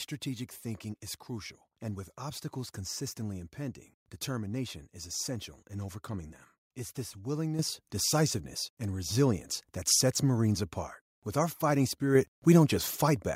strategic thinking is crucial, and with obstacles consistently impending, determination is essential in overcoming them. It's this willingness, decisiveness, and resilience that sets Marines apart. With our fighting spirit, we don't just fight